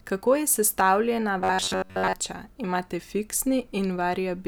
Kako je sestavljena vaša plača, imate fiksni in variabilni